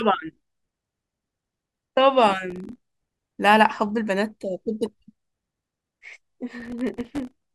طبعا طبعا لا لا حب البنات طب